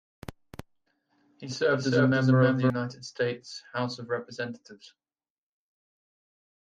He served as a member of the United States House of Representatives.